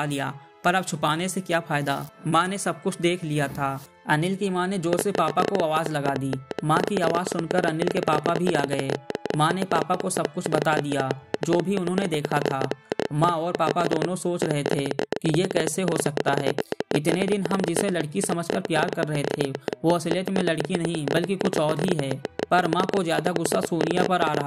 लिया पर अब छुपाने से क्या फायदा माँ ने सब कुछ देख लिया था अनिल की माँ ने जोर से पापा को आवाज लगा दी माँ की आवाज सुनकर अनिल के पापा भी आ गए माँ ने पापा को सब कुछ बता दिया जो भी उन्होंने देखा था माँ और पापा दोनों सोच रहे थे कि ये कैसे हो सकता है इतने दिन हम जिसे लड़की समझकर प्यार कर रहे थे वो असलियत में लड़की नहीं बल्कि कुछ और ही है पर माँ को ज़्यादा गुस्सा सोनिया पर आ रहा